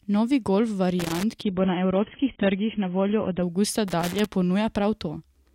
Novi golf variant, ki bo na evropskih trgih na voljo od avgusta dalje, ponuja prav to.